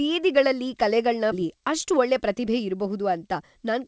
ಬೀದಿಗಳಲ್ಲಿ ಕಲೆಗಳ್ನ ಅಷ್ಟ್ ಒಳ್ಳೆ ಪ್ರತಿಭೆ ಇರ್ಬಹುದು ಅಂತ್ ನಾನ್‌